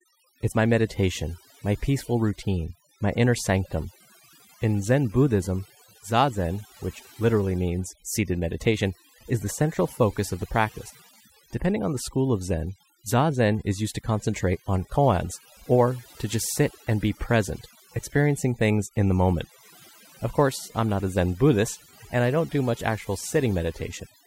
It's my meditation, my peaceful routine, my inner sanctum. In Zen Buddhism, zazen, which literally means seated meditation, is the central focus of the practice. Depending on the school of Zen, zazen is used to concentrate on koans or to just sit and be present, experiencing things in the moment. Of course, I'm not a Zen Buddhist, and I don't do much actual sitting meditation,